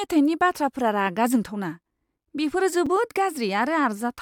मेथाइनि बाथ्राफोरा रागा जोंथावना। बेफोरो जोबोद गाज्रि आरो आरजाथाव